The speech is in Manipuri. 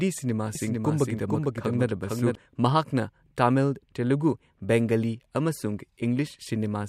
ꯁꯤꯅꯤꯃꯥꯁꯤꯡ ꯀꯨꯝꯕꯒꯤꯗꯃꯛ ꯈꯪꯅꯔꯕꯁꯨ ꯃꯍꯥꯛꯅ ꯇꯥꯃꯤꯜ, ꯇꯦꯂꯨꯒꯨ, ꯕꯦꯡꯒꯂꯤ, ꯑꯃꯁꯨꯡ ꯏꯪꯂꯤꯁ